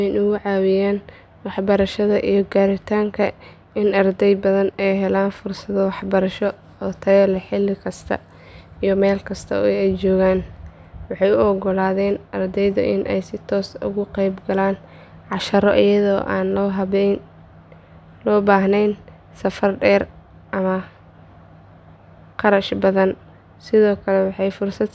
weyn uga caawiyeen waxbarashada iyo gaaritaanka in arday badan ay helaan fursado waxbarasho oo tayo leh xilli kasta iyo meel kasta oo ay joogaan. Waxay u oggolaadeen ardayda in ay si toos ah uga qeybgalaan casharro iyadoo aan loo baahnayn safar dheer ama kharash badan. Sidoo kale waxay fursad u